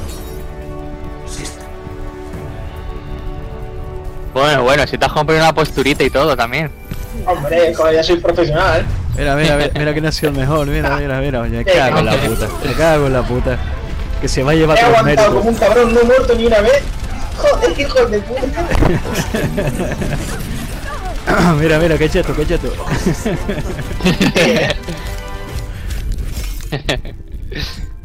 Bueno, bueno, si te has comprado una posturita y todo también. Hombre, como ya soy profesional. Mira, mira, mira, mira ha sido el mejor. Mira, mira, mira. Me cago en la puta. Me cago la puta. Que se va a llevar He aguantado como un cabrón, no he muerto ni una vez. Joder, hijo de puta. mira, mira, qué cheto, qué cheto.